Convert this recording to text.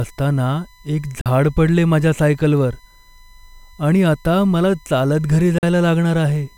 असताना एक झाड पडले माझ्या सायकलवर, आणि आता मला चालत घरी जायला लागणार आहे.